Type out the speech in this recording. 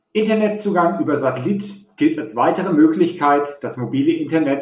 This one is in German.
Internetzugang über Satellit gilt als weitere Möglichkeit, das mobile Internet